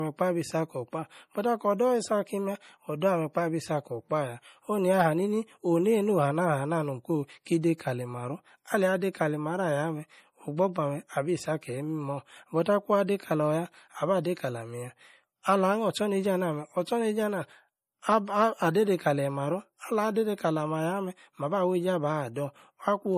ameh-kpah. ah-bi-si-ah-kor-kpah. but akor-door isi-akami-yah. odoor ameh-kpah abi. sa-kor-kpah-yah. onu-nia-hanini. ooh-neinoh hana-hana no'm koh. ki-dei kali-maror. aleyi-ada-kali-maror ayah-meh. ogborgbah-ameh abi-si-akeyi-imimor but-akwuan deī-kalor-yah. aba-dei-kalami-yah. alah hnor-or-tchor-neije-ana-meh. or-tchor-neije-anah. ab adei-dei kale-maror. alah-dei-dei kalem-ayah-meh. maba-wuei-jei abah-dor.